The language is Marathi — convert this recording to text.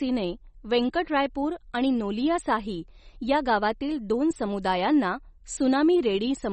वेंकटरायपूर आणि नोलियासाही या गावातील दोन समुदायांना त्सुनामी रेडी